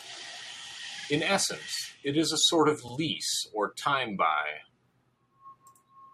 In essence, it is a sort of lease or time-buy.